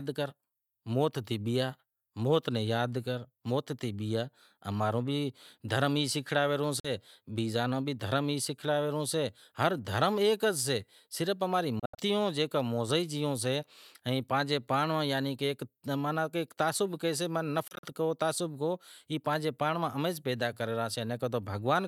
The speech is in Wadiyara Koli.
کر موت نیں بیہاز، موت نیں یاد کر موت نیں بیہا، امارو بھی دھرم ای سیکھلاڑے ریو بیزاں را دھرم بھی ای سیکھلاڑے ریو سے، ہر دھرم ایک وات سے صرف اماریوں متیوں زیکا مونزے گیوں سے ائیں پانجی پانڑ یعنی کہ ماناں تعصب نفرت پانجے پانڑ ماں اماں ئی پیدا کرے ریا ساں، نکو امارو بھگوان